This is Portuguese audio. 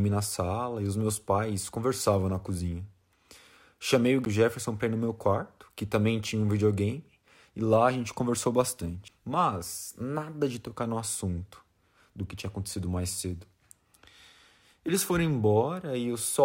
na sala e os meus pais conversavam na cozinha. Chamei o o Jefferson para ir no meu quarto, que também tinha um videogame, e lá a gente conversou bastante. Mas nada de tocar no assunto do que tinha acontecido mais cedo. Eles foram embora e o sol